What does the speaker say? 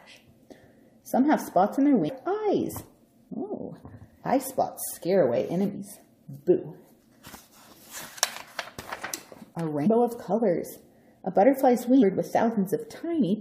Some have spots on their wings like eyes. Oh, eye spots scare away enemies. Boo. A rainbow of colors. A butterfly's wings covered with thousands of tiny,